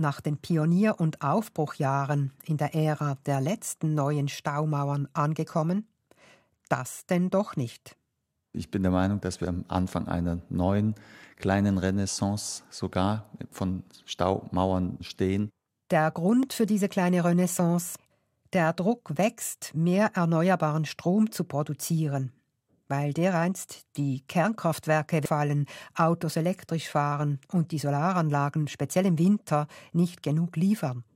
nach den Pionier- und Aufbruchjahren in der Ära der letzten neuen Staumauern angekommen? Das denn doch nicht ich bin der Meinung, dass wir am Anfang einer neuen kleinen Renaissance sogar von Staumauern stehen. Der Grund für diese kleine Renaissance, der Druck wächst, mehr erneuerbaren Strom zu produzieren, weil dereinst die Kernkraftwerke wegfallen, Autos elektrisch fahren und die Solaranlagen speziell im Winter nicht genug liefern.